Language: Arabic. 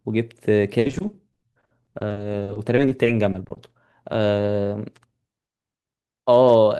وجبت آه، كاجو آه، وتقريبا جبت عين جمل برضو اه آه،